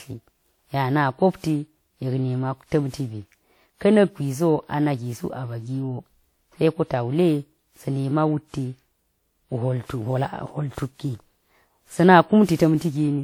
atli. ya a na kopti, yek nima ta̱mti bi. Ka̱ na̱k gwisi wo, ana gi suk aba gi wo, seko ta wule sa̱a̱ nima wutti hwol tuau. hwol tuki, sa̱a̱ na kumti ta̱mti gi ni,